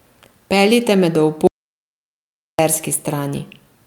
Peljite me do jezerski strani.